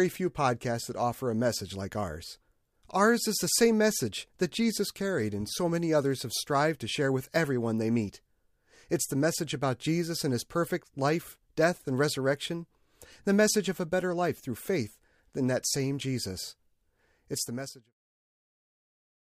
few podcasts that offer a message like ours. Ours is the same message that Jesus carried and so many others have strived to share with everyone they meet. It's the message about Jesus and his perfect life, death, and resurrection, the message of a better life through faith than that same Jesus. It's the message of salvation from death,